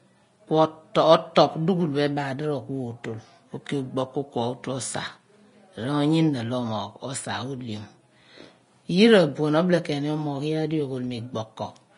ku otoph dughul pho ebaal diroor ku ootol ku oki ogbo okukwor otu osa r' oony enha lo omoogh ku osa oleom yira abuan obile ken ni omoogh iyaar di oghol mo igbokor